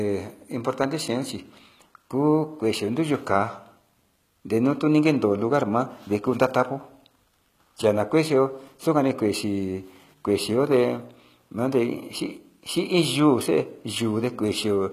he mportante xhian chi kuu kuechi nruyu ka'a nderotuni lugar ma'a nde kuu taco, dela kuexhio yukani kuexhi kuechi onde ma'a dee xhi xhi iin yuu nde yuu de kuexhio